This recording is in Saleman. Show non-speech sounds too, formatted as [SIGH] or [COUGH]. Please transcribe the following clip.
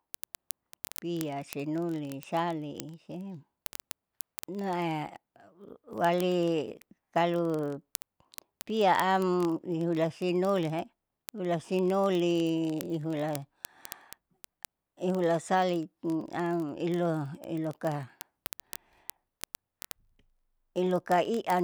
[NOISE] pia asinole, sali i siem ma uali kalo piya am nihula sinoli e hula sinoli ihula ihulali sali am iloka, iloka ian